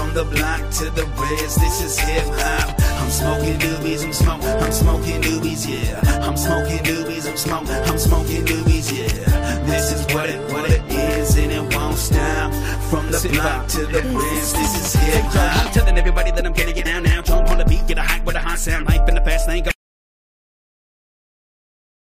From the block to the rest, this is hip hop. I'm smoking doobies, I'm smoking, I'm smoking doobies, yeah. I'm smoking doobies, I'm smoking. From the block to the bridge, this is hip hop. I'm telling everybody that I'm gonna get now, now. Jump on the beat, get a hot with a hot sound. Life in the fast lane, got Props